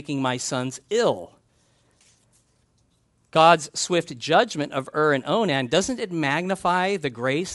making my sons ill. God's swift judgment of Ur and Onan, doesn't it magnify the grace